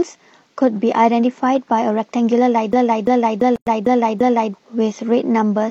could be identified by a rectangular light with red numbers